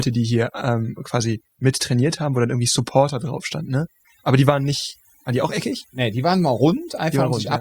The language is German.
die hier ähm, quasi mit trainiert haben, wo dann irgendwie Supporter drauf stand, ne? Aber die waren nicht waren die auch eckig? Nee, die waren mal rund, einfach um rund, sich ja.